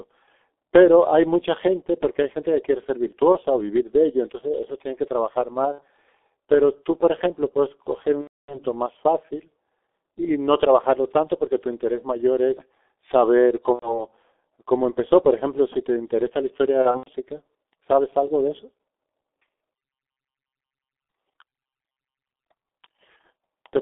Pero hay mucha gente, porque hay gente que quiere ser virtuosa o vivir de ello, entonces eso tienen que trabajar más pero tú, por ejemplo, puedes coger un instrumento más fácil y no trabajarlo tanto porque tu interés mayor es saber cómo, cómo empezó. Por ejemplo, si te interesa la historia de la música, ¿sabes algo de eso? Te-